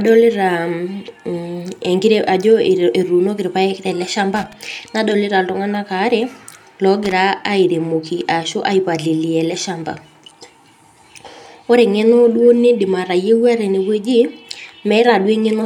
adolita ajo etuunoki irpaek tele shamba, nadolita iltungana aare lookira airemoki arashu ai palilia ele shamba ore eng'eno nidim atayieua tene wueji, meetaa duoo eng'eno